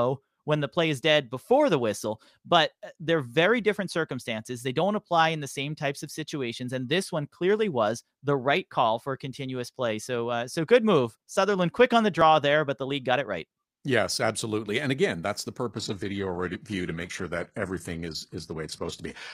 when the play is dead before the whistle, but uh, they're very different circumstances. They don't apply in the same types of situations. And this one clearly was the right call for a continuous play. So, uh, so good move. Sutherland quick on the draw there, but the league got it right. Yes, absolutely. And again, that's the purpose of video review to make sure that everything is is the way it's supposed to be.